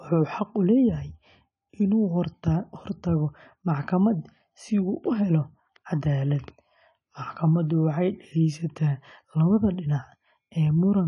wuxuu xaq u leeyahay inuu hor tago maxkamad si uu u helo cadaalad. Maxkamaddu waxay dhegeysataa labada dhinac ee